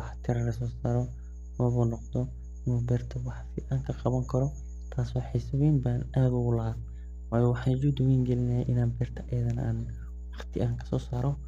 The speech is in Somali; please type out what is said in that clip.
rabaa in beerta wax fiican ka soo saaro. Juhdi weyn ayaan geliyay